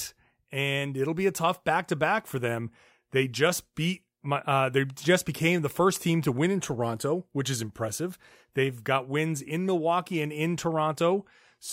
and it'll be a tough back to back for them. They just beat my, uh, they just became the first team to win in Toronto, which is impressive. They've got wins in Milwaukee and in Toronto.